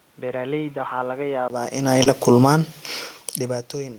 Beeralayda waxaa laga yaabaa inay la kulmaan dhibaatooyin